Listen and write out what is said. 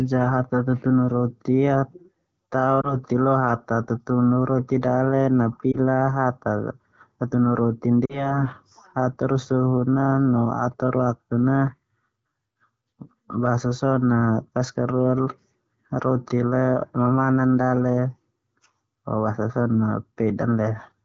kerja hata tutunu roti, tao roti lo hata tutunuk roti dale, napila hata tutunuk roti. Atur suhu a no waktu a. Basa so na tasak so na hoi kulua heni roti a leo.